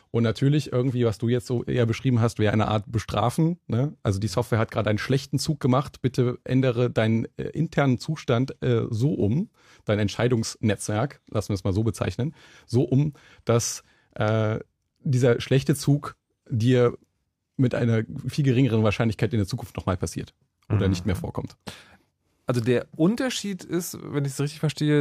Und natürlich irgendwie, was du jetzt so eher beschrieben hast, wäre eine Art Bestrafen. Ne? Also die Software hat gerade einen schlechten Zug gemacht. Bitte ändere deinen äh, internen Zustand äh, so um, dein Entscheidungsnetzwerk, lassen wir es mal so bezeichnen, so um, dass äh, dieser schlechte Zug dir mit einer viel geringeren Wahrscheinlichkeit in der Zukunft nochmal passiert oder mhm. nicht mehr vorkommt. Also der Unterschied ist, wenn ich es richtig verstehe,